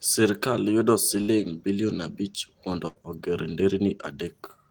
Sirkal yudo siling' bilion abich mondo oger nderni adek.